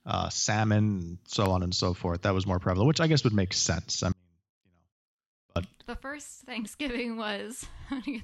uh, salmon, so on and so forth. That was more prevalent, which I guess would make sense. I but the first Thanksgiving was I'm gonna get